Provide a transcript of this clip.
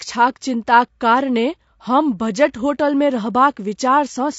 सुरक्षाक चिन्ता क कारणेँ हम बजट होटलमे रहबाक विचारसँ